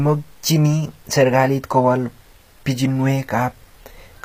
Kimakchini serikalit ko wol pichunwek ab